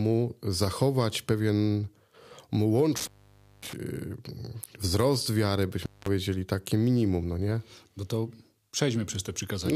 mu zachować pewien łączność, y, wzrost wiary, byśmy powiedzieli, takie minimum, no nie? No to przejdźmy przez te przykazania.